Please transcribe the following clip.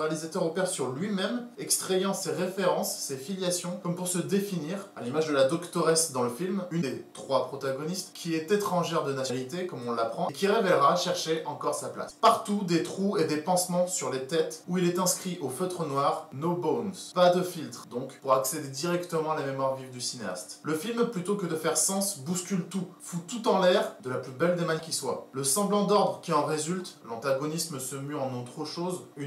réalisateur opère sur lui-même, extrayant ses références, ses filiations, comme pour se définir, à l'image de la doctoresse dans le film, une des trois protagonistes, qui est étrangère de nationalité, comme on l'apprend, et qui révélera chercher encore sa place. Partout, des trous et des pansements sur les têtes, où il est inscrit au feutre noir No Bones. Pas de filtre, donc, pour accéder directement à la mémoire vive du cinéaste. Le film, plutôt que de faire sens, bouscule tout, fout tout en l'air de la plus belle des manières qui soit. Le semblant d'ordre qui en résulte, l'antagonisme se mue en autre chose,